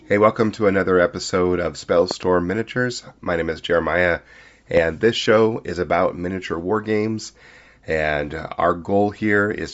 Hey, welcome to another episode of Spellstorm Miniatures. My name is Jeremiah, and this show is about miniature war games. And uh, our goal here is